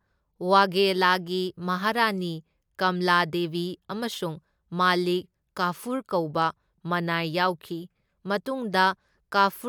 ꯋꯥꯘꯦꯂꯥꯒꯤ ꯃꯍꯥꯔꯥꯅꯤ ꯀꯝꯂꯥ ꯗꯦꯕꯤ ꯑꯃꯁꯨꯡ ꯃꯥꯂꯤꯛ ꯀꯥꯐꯨꯔ ꯀꯧꯕ ꯃꯅꯥꯏ ꯌꯥꯎꯈꯤ, ꯃꯇꯨꯡꯗ ꯀꯥꯐꯨꯔꯅ